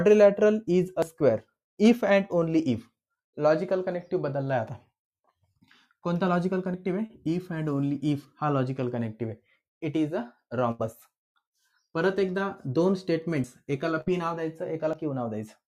quadrilateral is a square if and only if logical connective बदलला आहे आता कोणता लॉजिकल कनेक्टिव्ह आहे इफ अँड ओनली इफ हा लॉजिकल कनेक्टिव्ह आहे इट इज अ रॉम्बस परत एकदा दोन स्टेटमेंट्स एकाला पी नाव द्यायचं एकाला क्यू नाव द्यायचं